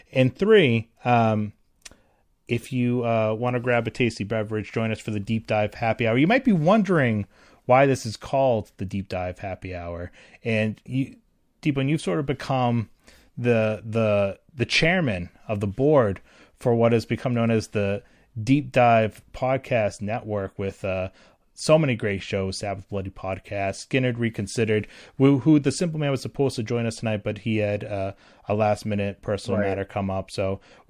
And three, um, if you uh, want to grab a tasty beverage, join us for the deep dive happy hour. You might be wondering why this is called the deep dive happy hour. And you, Deepan, you've sort of become the the the chairman of the board for what has become known as the deep dive podcast network with uh, so many great shows Sabbath Bloody Podcast, Skynyrd Reconsidered, who, who, the Simple Man was supposed to join us tonight, but he had uh, a last minute personal right. matter come up. So